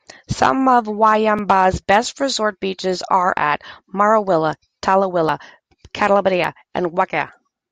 Some of Wayamba's best resort beaches are at Marawila, Talwila, Kalpitiya and Waikkal.